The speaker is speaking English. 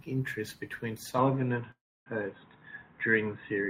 interest between Sullivan and Hurst during the series.